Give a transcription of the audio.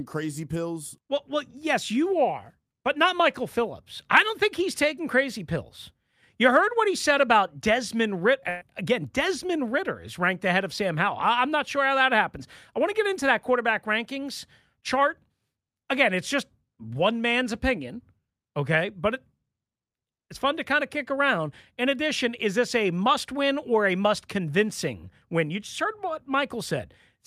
crazy pills. Well, well, yes, you are, but not Michael Phillips. I don't think he's taking crazy pills. You heard what he said about Desmond Ridder. Uh, again, Desmond Ridder is ranked ahead of Sam Howell. I- am not sure how that happens. I want to get into that quarterback rankings chart. Again, it's just one man's opinion, okay? But it, it's fun to kind of kick around. In addition, is this a must win or a must convincing win? You just heard what Michael said.